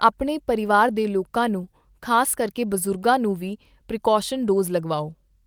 ਆਪਣੇ ਪਰਿਵਾਰ ਦੇ ਲੋਕਾਂ ਨੂੰ, ਖਾਸ ਕਰਕੇ ਬਜ਼ੁਰਗਾਂ ਨੂੰ ਵੀ ਪ੍ਰੀਕੌਸ਼ਨ ਡੋਜ਼ ਲਗਵਾਓ।